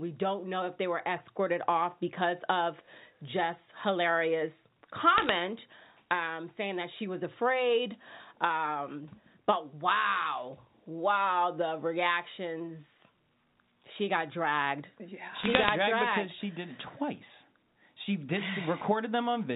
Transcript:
We don't know if they were escorted off because of Jess' hilarious comment um, saying that she was afraid. Um, but wow, wow, the reactions. She got dragged. Yeah. She, she got, got dragged, dragged, because she did it twice. She did recorded them on